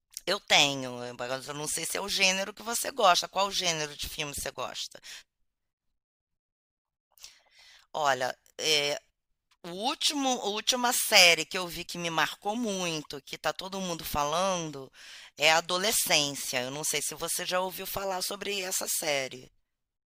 Eu tenho, eu não sei se é o gênero que você gosta, qual gênero de filme você gosta. Olha, é, o último, a última série que eu vi que me marcou muito, que tá todo mundo falando, é Adolescência. Eu não sei se você já ouviu falar sobre essa série.